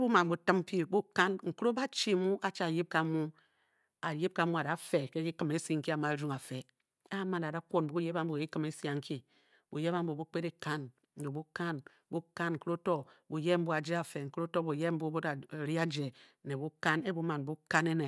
Nkere okhi o-fyi ke kyikun esi n kyi amu a-ryu ng a-fu a-kwon n. Bukire aje afee nang achat, a bu-ma bu-kan